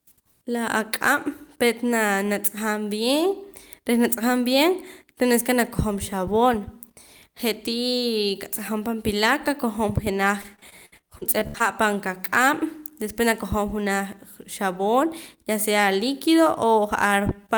La aq'ab' peet naa natz'ajab' bien reh natz'ajab' bien tenes ke nakojom xaboon je'tii qatz'ajam pan piila qakojom jenaj nuntz'ep ha' pan qaq'ab' después nakojom junaj xaboon ya sea liquido o ja'ar pan